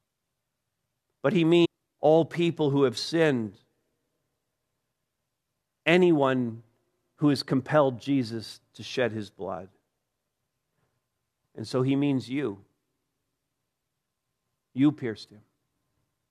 but he means all people who have sinned, anyone who has compelled Jesus to shed his blood. And so he means you. You pierced him.